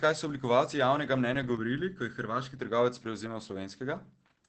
kaj so oblikovalci javnega mnenja govorili, ko je hrvaški trgovec prevzemal slovenskega?